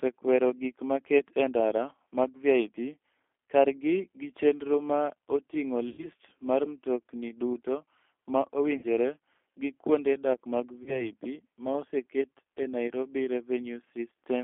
osekwero gik maket e ndara mag VIP kargi gi chenro ma oting'o list mar mtokni duto ma owinjore gi kuonde dak mag VIP ma oseket e Nairobi Revenue System